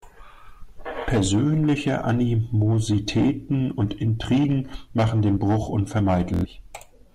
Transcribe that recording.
Persönliche Animositäten und Intrigen machen den Bruch unvermeidlich.